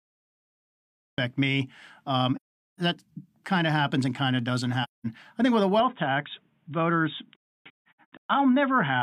down affect me um, that kind of happens and kind of doesn't happen i think with a wealth tax voters think i'll never